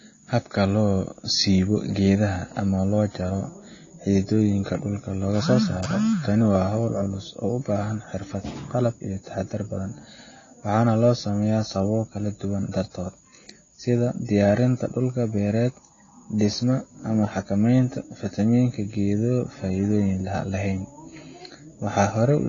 habka loo siibo geedaha ama loo jaro si xididdooyinka dhulka looga saaro. Tani waa hawl culus oo u baahan xirfad, qalab, iyo taxaddar badan, waxaana loo sameeyaa sababo kala duwan dartood sida diyaarinta dhul beereed, dhismaha, ama xakameynta faafitaanka geedo faa’iidoyin lahayn. Marka hore,